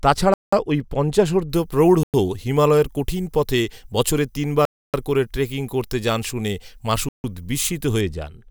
তা ছাড়া ওই পঞ্চাশোর্ধ্ব প্রৌঢ়ও হিমালয়ের কঠিন পথে বছরে তিন বার করে ট্রেকিং করতে যান শুনে মাসুদ বিস্মিত হয়ে যান।